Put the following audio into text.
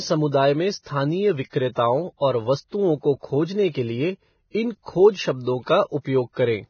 समुदाय में स्थानीय विक्रेताओं और वस्तुओं को खोजने के लिए इन खोज शब्दों का उपयोग करें।